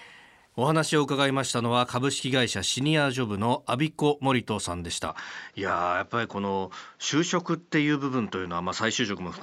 お話を伺いましたのは株式会社シニアジョブの阿比子森人さんでしたいややっぱりこの就職っていう部分というのは、まあ、再就職も含